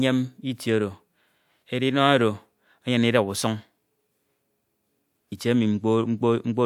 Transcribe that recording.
enyem ifie oro edinoi oro enyem ndia e usuñ itie emi mkpo